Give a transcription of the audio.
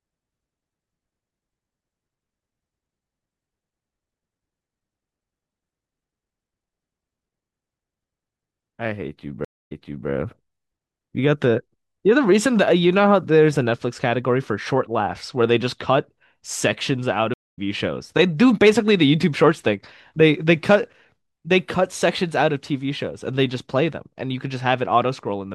I hate you, bro. You got the you're the reason that you know how there's a Netflix category for short laughs where they just cut sections out of TV shows. They do basically the YouTube Shorts thing. They they cut they cut sections out of TV shows and they just play them, and you could just have it auto scroll in the